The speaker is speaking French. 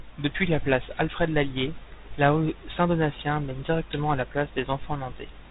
Depuis la Place Alfred-Lallié, la rue saint-Donatien mène directement à la place des Enfants-Nantais.